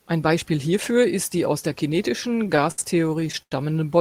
Ein Beispiel hierfür ist die aus der kinetischen Gastheorie stammende